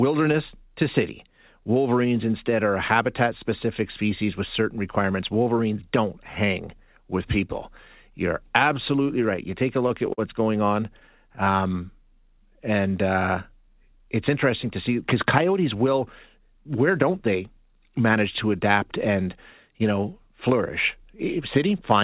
wilderness to city. Wolverines instead are a habitat specific species with certain requirements. Wolverines don't hang with people. You're absolutely right. You take a look at what's going on. Um, and, uh, it's interesting to see because coyotes will, where don't they manage to adapt and, you know, flourish? City, fine,